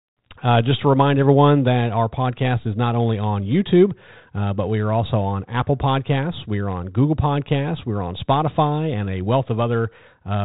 Uh, just to remind everyone that our podcast is not only on YouTube, uh, but we are also on Apple Podcasts, we are on Google Podcasts, we're on Spotify, and a wealth of other uh,